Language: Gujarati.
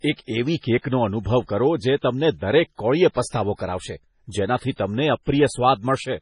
એક એવી કેકનો અનુભવ કરો જે તમને દરેક કોળીયે પસ્તાવો કરાવશે, જેનાથી તમને અપ્રિય સ્વાદ મળશે.